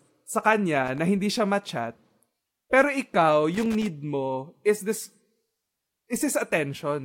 sa kanya na hindi siya ma-chat, pero ikaw, yung need mo is this is his attention.